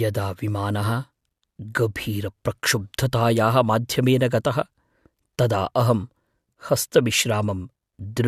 यदा विमानः गभीरप्रक्षुब्धतायाः माध्यमेन गतः तदा अहं हस्तविश्रामं